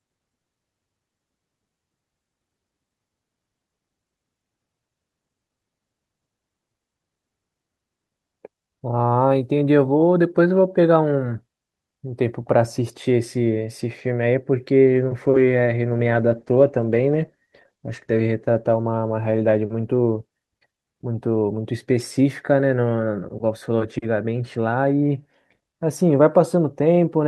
Ah, entendi. Eu vou. Depois eu vou pegar um, um tempo para assistir esse, esse filme aí, porque ele não foi é, renomeado à toa também, né? Acho que deve retratar uma, uma realidade muito. Muito, muito específica, né? No, no, igual você falou antigamente lá, E Assim, vai passando o tempo, né?